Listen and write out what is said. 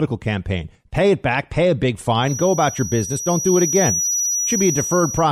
political campaign. Pay it back, pay a big fine, go about your business, don't do it again. Should be a deferred